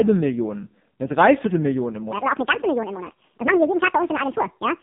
halbe Million, eine Dreiviertelmillion im Monat oder auch eine ganze Million im Monat. Das machen wir jeden Tag bei uns in der Agentur, ja.